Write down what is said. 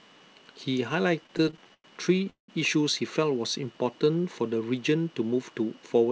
he highlighted three issues he felt was important for the region to move to forward